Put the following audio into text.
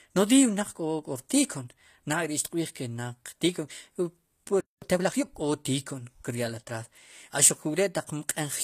nodiiy wnaq k'o rti'ka' nak'ri xtiqb'iij ke naad rti'ka' pwu tew laj jyub' k'o tika' kiryaa ri traas a xuq wre'ptaq mq'en